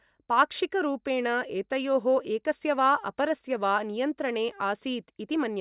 पाक्षिकरूपेण एतयोः एकस्य वा अपरस्य वा नियन्त्रणे आसीत् इति